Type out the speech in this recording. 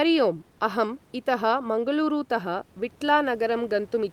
हरि ओम् अहम् इतः मङ्गलूरुतः विट्लानगरं गन्तुमिच्छामि